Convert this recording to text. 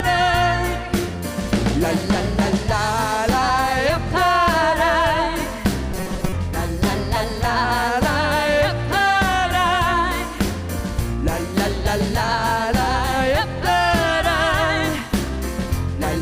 la la la la